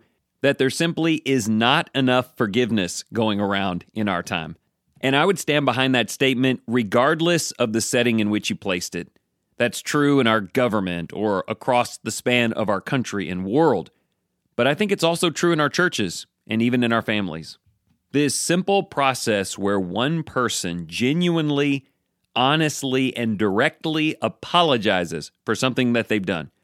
that there simply is not enough forgiveness going around in our time. And I would stand behind that statement regardless of the setting in which you placed it. That's true in our government or across the span of our country and world. But I think it's also true in our churches and even in our families. This simple process where one person genuinely, honestly, and directly apologizes for something that they've done